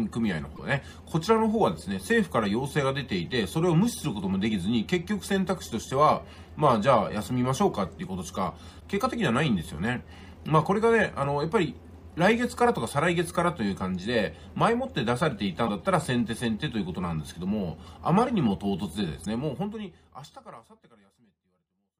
組合の方ね、こちらの方はですね、政府から要請が出ていて、それを無視することもできずに、結局選択肢としては、まあじゃあ休みましょうかっていうことしか、結果的にはないんですよね。まあこれがね、あの、やっぱり来月からとか再来月からという感じで、前もって出されていたんだったら先手先手ということなんですけども、あまりにも唐突でですね、もう本当に明日から明後日から休めって言われても、そ